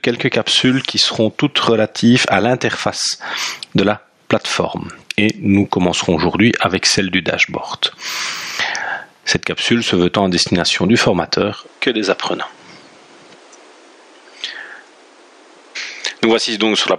quelques capsules qui seront toutes relatives à l'interface de la plateforme. Et nous commencerons aujourd'hui avec celle du dashboard. Cette capsule se veut tant en destination du formateur que des apprenants. Nous voici donc sur la